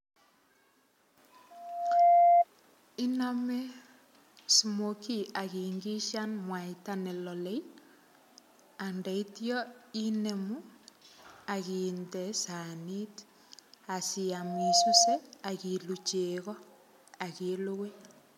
[pauseI]name smokie akiingishan mwaita nelale. Andeityo inemu akinde sanit asiam isuse akiluu chego. Akilugui.